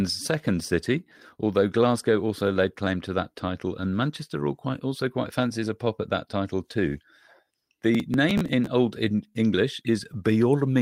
second city, although Glasgow also laid claim to that title, and Manchester quite, also quite fancies a pop at that title too. The name in Old English is Bjormingham,